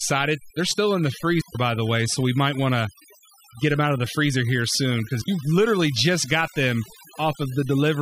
excited. They're still in the freezer, by the way. So, we might want to get them out of the freezer here soon because you literally just got them off of the delivery